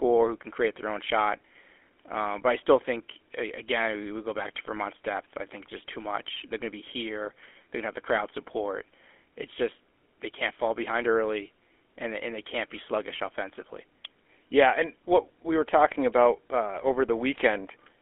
score, who can create their own shot. Uh, but I still think again we, we go back to Vermont's depth. I think it's just too much. They're going to be here. They're going to have the crowd support. It's just they can't fall behind early and and they can't be sluggish offensively. Yeah, and what we were talking about uh, over the weekend,